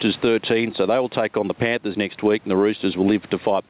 13, so they will take on the Panthers next week, and the Roosters will live to fight